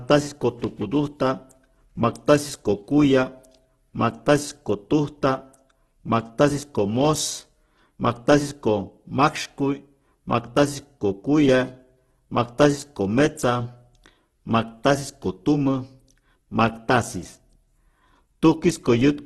majktasis ko tukudujta majktasis ko kuya majktasis ko tujta majktasis ko mojs majktasis ko majksykuy majktasis ko kuya majktasis ko metza majktasis ko tuma majktasis tukis ko yäjt